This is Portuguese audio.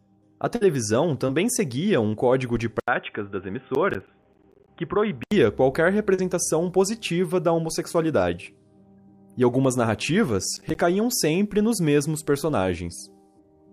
a televisão também seguia um código de práticas das emissoras que proibia qualquer representação positiva da homossexualidade e algumas narrativas recaíam sempre nos mesmos personagens,